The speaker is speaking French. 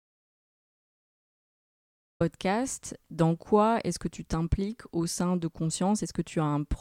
podcast. Dans quoi est-ce que tu t'impliques au sein de Conscience Est-ce que tu as un